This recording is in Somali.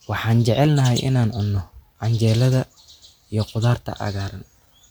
Waxaan jecelnahay inaan cunno canjeelada iyo khudaarta cagaaran.